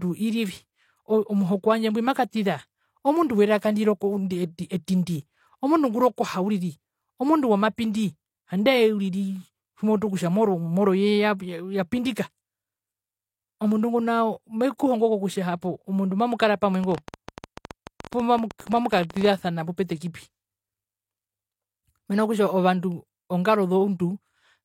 irirvi omundu werka ndiroko etindi omundu ngurokoha uriri omundu womapindi andae uriri tjimoutu okutja moro omoroye yapindika omundu ngo nao mekuhongo kutja omundu mamukara pamwe ngo, poo mamukatizasana pupetekipi mena kutja ovandu ozongaro ziundu